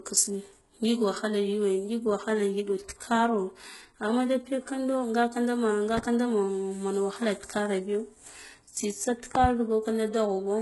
khur-kisk bi ngik wakhala yuwe ngik wakhala ngiɗo ti kar amma de pegkindo gika da men gakinda man wahala tikara biyo tsitso tikara dajo kinda da wuɓo